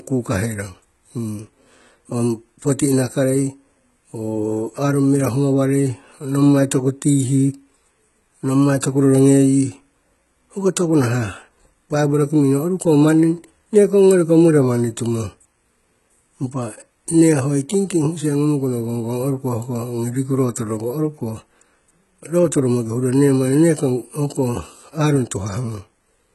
rungku kukahe rong. ong poti inakarei, arung mirahu gawarei, nommai toku tihi, nommai toku rorogeyi, hoko toku nahah baibolo ki mi'ino, oruko manni nekong ngoriko mure manni tumong, impa nne hoi kingking hu'use ngomu'uku nohung kong oruko hoko ongi riku lotu rongrong kung, oruko, lotu romoki hurong nne manni nekong o'oko arung tuhah ngung,